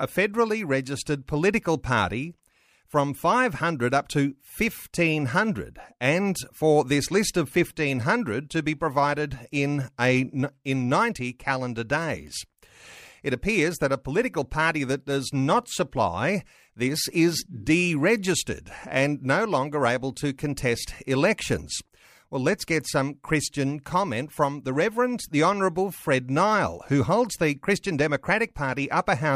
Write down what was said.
a federally registered political party from 500 up to 1500 and for this list of 1500 to be provided in a in 90 calendar days it appears that a political party that does not supply this is deregistered and no longer able to contest elections. Well, let's get some Christian comment from the Reverend the Honourable Fred Nile, who holds the Christian Democratic Party upper house